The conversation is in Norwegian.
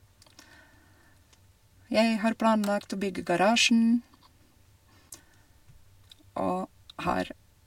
Jeg har planlagt å bygge garasjen, og har